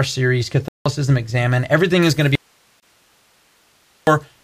series, Catholicism Examine. Everything is going to be more